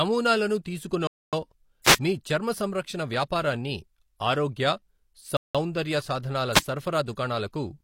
నమూనాలను తీసుకునో మీ చర్మ సంరక్షణ వ్యాపారాన్ని ఆరోగ్య, సౌందర్య సాధనాల సరఫరా దుకాణాలకు